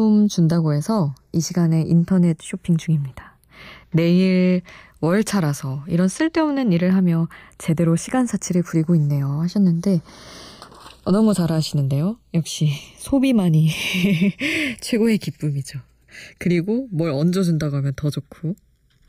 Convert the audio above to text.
준다고 해서 이 시간에 인터넷 쇼핑 중입니다. 내일 월차라서 이런 쓸데없는 일을 하며 제대로 시간 사치를 부리고 있네요. 하셨는데, 너무 잘하시는데요. 역시 소비만이 최고의 기쁨이죠. 그리고 뭘 얹어준다고 하면 더 좋고.